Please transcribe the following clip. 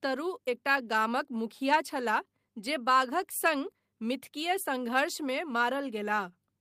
तरू एकटा गामक मुखिया छलाह जे बाघक सङ्ग मिथकीय संघर्षमे मारल गेलाह।